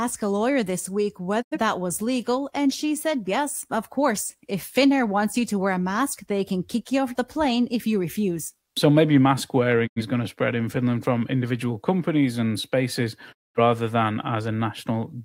ask a lawyer this week whether that was legal, and she said yes, of course. If Finnair wants you to wear a mask, they can kick you off the plane if you refuse. So maybe mask wearing is going to spread in Finland from individual companies and spaces rather than as a national